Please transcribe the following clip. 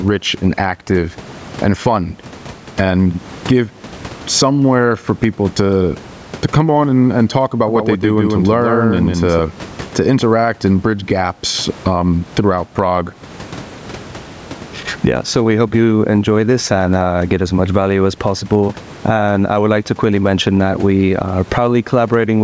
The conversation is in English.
rich and active and fun and give somewhere for people to to come on and, and talk about what they do and to learn and to to interact and bridge gaps um, throughout Prague. Yeah, so we hope you enjoy this and uh, get as much value as possible. And I would like to quickly mention that we are proudly collaborating